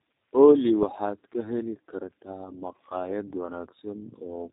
olly waxaad ka heli kartaa makhaayad wanaagsan oo